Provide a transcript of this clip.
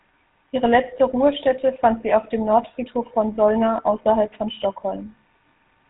Ihre letzte Ruhestätte fand sie auf dem Nordfriedhof von Solna außerhalb von Stockholm.